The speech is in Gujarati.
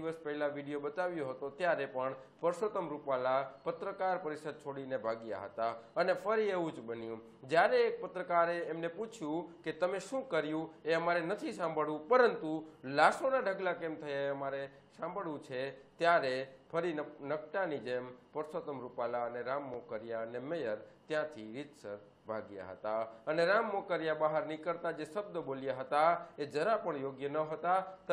દિવસ પહેલાં વિડીયો બતાવ્યો હતો ત્યારે પણ પરસોત્તમ રૂપાલા પત્રકાર પરિષદ છોડીને ભાગ્યા હતા અને ફરી એવું જ બન્યું જ્યારે એક પત્રકારે એમને પૂછ્યું કે તમે શું કર્યું એ અમારે નથી સાંભળવું પરંતુ લાશોના ઢગલા કેમ થયા અમારે સાંભળવું છે ત્યારે ફરી નકટાની જેમ પુરુષોત્તમ રૂપાલા અને રામ મોકરિયા અને મેયર ત્યાંથી રીતસર ભાગ્યા હતા અને રામ મોકરિયા બહાર નીકળતા જે શબ્દો બોલ્યા હતા એ જરા પણ યોગ્ય ન હતા